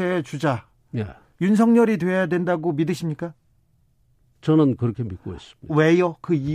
주자 네. 윤석열이 돼야 된다고 믿으십니까? 저는 그렇게 믿고 있습니다. 왜요? 그